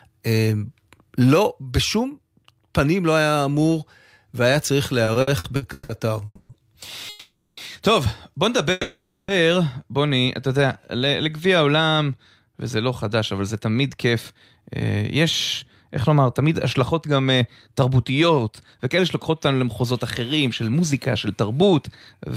אה, לא, בשום פנים לא היה אמור והיה צריך להיערך בקטר. טוב, בוא נדבר, בוני, אתה יודע, לגביע העולם, וזה לא חדש, אבל זה תמיד כיף. אה, יש, איך לומר, תמיד השלכות גם אה, תרבותיות, וכאלה שלוקחות אותנו למחוזות אחרים, של מוזיקה, של תרבות,